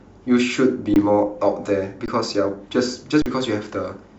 you should be more out there because you're just just because you have the